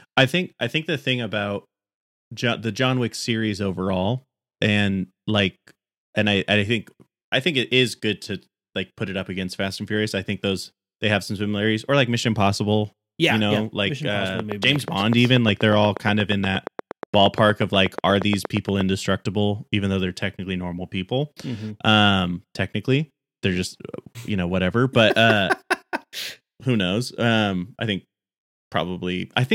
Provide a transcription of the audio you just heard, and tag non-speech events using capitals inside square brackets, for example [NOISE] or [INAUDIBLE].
I think I think the thing about the John Wick series overall, and like, and I and I think I think it is good to like put it up against Fast and Furious. I think those they have some similarities, or like Mission Impossible. Yeah, you know, yeah. like uh, James Bond, sense. even like they're all kind of in that ballpark of like, are these people indestructible, even though they're technically normal people? Mm-hmm. Um, technically, they're just uh, you know whatever, but uh, [LAUGHS] who knows? Um, I think probably, I